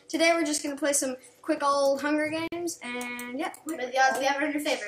Today we're just going to play some quick old Hunger Games, and yeah. But the odds we have in your favor.